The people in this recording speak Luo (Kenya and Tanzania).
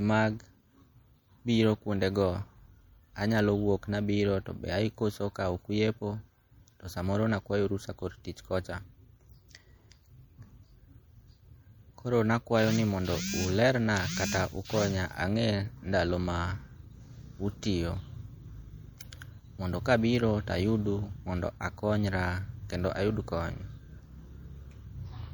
mag biro kuondego anyalo wuok nabiro to be ayudo ka ok uyepo samoro ne akwayo rusa e kor tich kocha, koro nakwayo ni mondo ulerna kata ukonya ange' ndalo ma utiyo, mondo kabiro tayudu mondo akonyra kendo ayud kony.